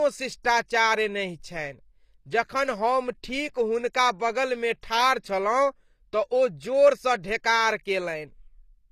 शिष्टाचार नहि छन्हि । जखन हम ठीक हुनका बगलमे ठाढ़ छलहुँ तऽ ओ जोरसँ ढेकार केलनि।